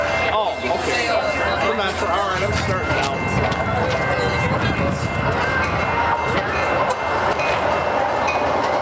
Oh, okay. We're not sure. All right, I'm starting out.